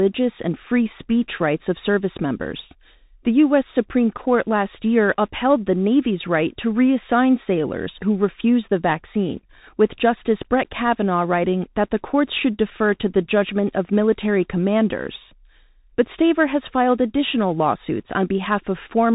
religious and free speech rights of service members. The U.S. Supreme Court last year upheld the Navy's right to reassign sailors who refuse the vaccine, with Justice Brett Kavanaugh writing that the courts should defer to the judgment of military commanders. But Staver has filed additional lawsuits on behalf of former